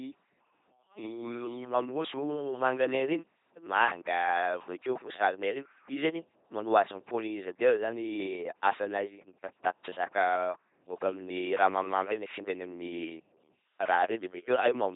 ii mamoa zao manganay reny, manga, bokeo voasarinay reny, io zany manao agent Polonisateur zany asanazy, mitatitatitra zaka boaka aminy raha mamimamy reny afindrany aminy raha reo de bokeo raha io